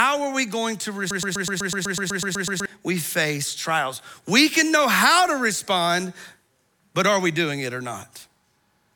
How are we going to we face trials? We can know how to respond, but are we doing it or not?